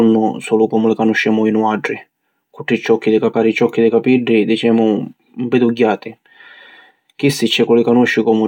sunnu sulu comu li canuscemu oji nuatri (cu tri ciocchi di capiddi). macari ciocchi di capiddi, dicemu “mpidugghiati”, chissi c’è cu’ li canusci comu